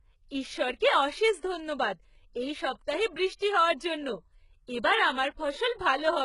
ঈশ্বরকে অশেষ ধন্যবাদ এই সপ্তাহে বৃষ্টি হওয়ার জন্য। এবার আমার ফসল ভালো